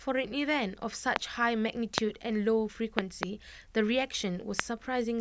for an event of such high magnitude and low frequency the reaction was surprisingly